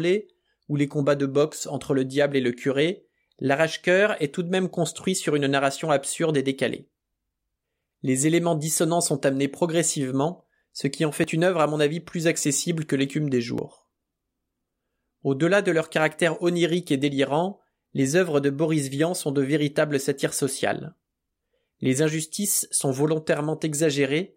voler, ou les combats de boxe entre le diable et le curé, l'arrache-cœur est tout de même construit sur une narration absurde et décalée. Les éléments dissonants sont amenés progressivement, ce qui en fait une œuvre à mon avis plus accessible que l'écume des jours. Au-delà de leur caractère onirique et délirant, les œuvres de Boris Vian sont de véritables satires sociales. Les injustices sont volontairement exagérées